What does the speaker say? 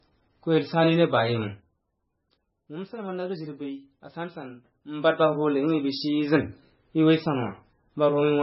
ko irəg sani re ba yeiməng wun nsani ma nag nəg jiri bəi wuin asansan m bad ba hurhwonai wuin inzin iwo banu wah ba hurhoo wuin